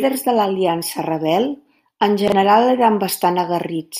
Líders de l'Aliança Rebel en general eren bastant aguerrits